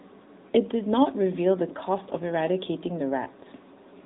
IT did not reveal the cost of eradicating the rats